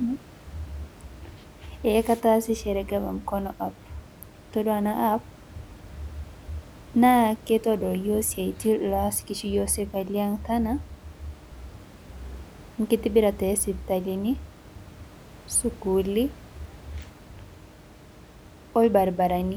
Eee kataasishore ena gava mkono app ore ena app naa keitodol yiok siatin oshi llasaki oshi yiok serkali ena enkitibirata oo sipitalini sukuli orbarabarani